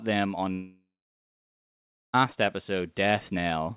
them on last episode, Death Knell,